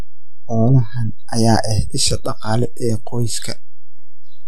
Xoolahan ayaa ah isha dhaqaale ee qoyska.